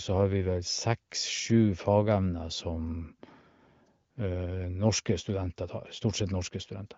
så har vi vel seks sju fagemner som norske studenter tar, stort sett norske studenter.